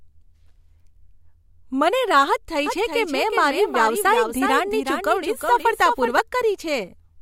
મને રાહત થઈ છે કે મેં મારી વ્યવસાયિક ધિરાણની ચૂકવણી સફળતાપૂર્વક કરી છે.